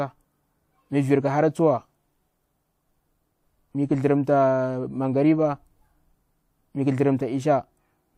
mi vir khihara tsuwa mikli thlrimta magrib mi mhi thdirinta isha